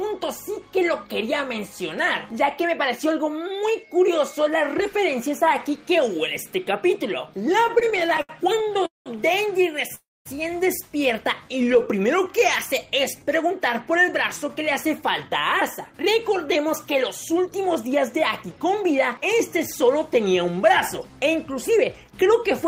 punto sí que lo quería mencionar, ya que me pareció algo muy curioso las referencias a Aki que hubo en este capítulo. La primera, cuando Denji recién despierta y lo primero que hace es preguntar por el brazo que le hace falta a Asa. Recordemos que los últimos días de Aki con vida, este solo tenía un brazo. E inclusive Creo que